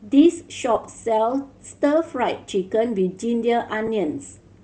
this shop sells Stir Fry Chicken with ginger onions